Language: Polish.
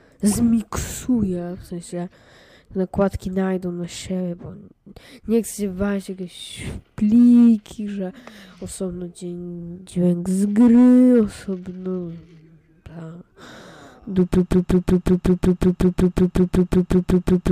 zmiksuję, w sensie nakładki najdą na siebie, bo nie chcę się bać jakieś pliki, że osobno dźwięk z gry, osobno ta